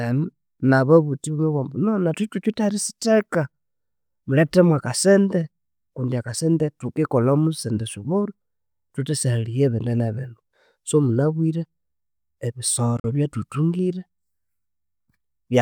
seheno nababuthi biwe no nethu sithukyiwithe aherisitheka mulhethe mwakasente kundi akasente thukikolha musindi suburu thuthasyahaliya ebindi nebindi. So munabwire ebisoro ebyathuthungire